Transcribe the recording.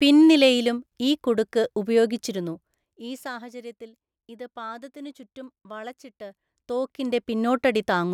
പിന്‍ നിലയിലും ഈ കുടുക്ക് ഉപയോഗിച്ചിരുന്നു, ഈ സാഹചര്യത്തിൽ ഇത് പാദത്തിനു ചുറ്റും വളച്ചിട്ട് തോക്കിന്റെ പിന്നോട്ടടി താങ്ങുന്നു.